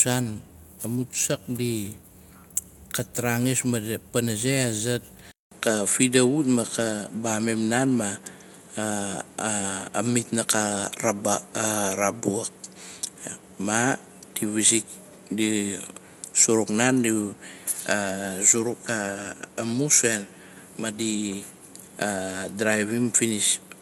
saan, amun sak di kat raangis, paazak ka fida wat ma ka baamim naan ma mita ka rabuak. Man di zuruk naan di suruk naan en di. Suruk a musen madi dravim finis.